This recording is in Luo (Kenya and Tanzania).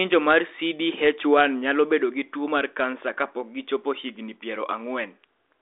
ng�injo mar CDH1 nyalo bedo gi tuo mar kansa kapok gichopo higni piero ang'wen.